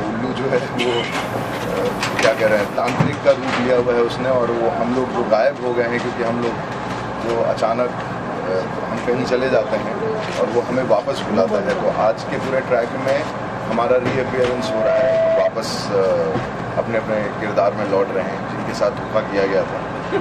उल्लू जो है वो क्या कह रहे हैं तांत्रिक का रूप लिया हुआ है उसने और वो हम लोग जो गायब हो गए हैं क्योंकि हम लोग वो अचानक हम कहीं चले जाते हैं और वो हमें वापस बुलाता है तो आज के पूरे ट्रैक में हमारा रीअपियरेंस हो रहा है हम वापस अपने अपने किरदार में लौट रहे हैं जिनके साथ धोखा किया गया था